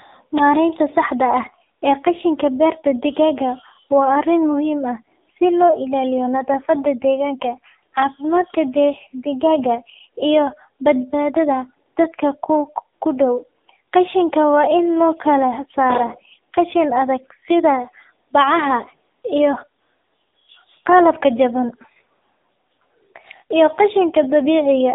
Maaraynta saxda ah ee qashinka beerta digaagga waa arrin muhiim ah si loo ilaaliyo nadaafadda deegaanka, caafimaadka digaagga, iyo badbaadada dadka ku dhow. Qashinka waa in loo kala saaraa qashin adag sida bacaha iyo qalabka jaban, iyo qashin dabiici